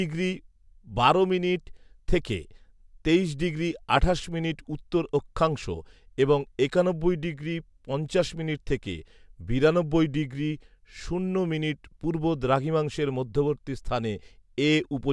degree বারো minute থেকে তেইশ ডিগ্রি আঠাশ মিনিট উত্তর অক্ষাংশ এবং একানব্বই ডিগ্রি পঞ্চাশ মিনিট থেকে বিরানব্বই ডিগ্রি শূন্য মিনিট পূর্ব দ্রাঘিমাংশের মধ্যবর্তী স্থানে এ